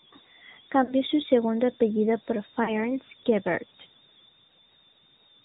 Cambió su segundo apellido por Fierens-Gevaert.